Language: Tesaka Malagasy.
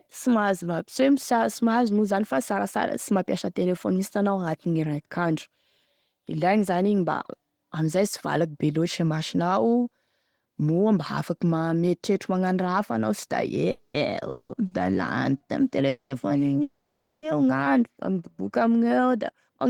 sy mahazo ma, sy hoe sy mahazo moa zany fa sarasara anao sy mampiasa téléphone mihisy anao agn'atiny raiky andro, ilaigny zany igny mba amin'izay sy valaky be lotry e masonao moa mba afaky ma mieritreritry magnano raha hafa anao fa sy da eo da lany tamine téléphone iny eo gn'andro da midoboky amigneo da